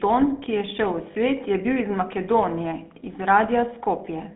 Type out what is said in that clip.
ton, ki je šel v svet, je bil iz Makedonije, iz radia Skopje.